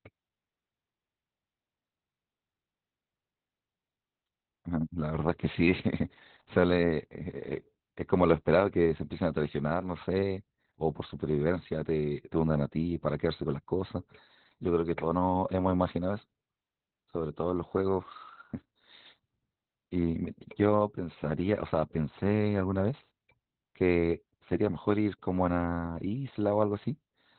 ujú. La verdad es que sí, sale, eh, eh, es como lo esperado que se empiecen a traicionar, no sé, o por supervivencia te, te hundan a ti para quedarse con las cosas. Yo creo que todos nos hemos imaginado eso, sobre todo en los juegos. Y me- yo pensaría, o sea, pensé alguna vez que sería mejor ir como a una isla o algo así,